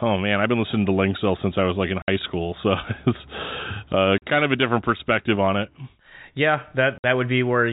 oh man, I've been listening to Lengsel since I was like in high school, so it's uh, kind of a different perspective on it. Yeah, that that would be where